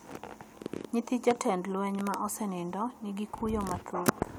Nyithind jatend lweny ma osenindo ni gi kuyo mathoth